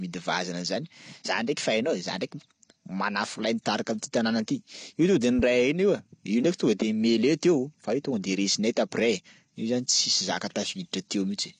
mihidy vazana zany. Za ndraiky fa hainao e, za ndraiky manafolahy nitarika ty tanàna ty, io to de niray aina io e, io ndraiky tonga mele teo fa io tonga de resinay t'après. Io zany tsisy zaka tafiditra teo mihitsy.